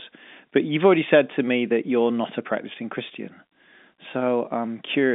But you've already said to me that you're not a practicing Christian. So I'm curious,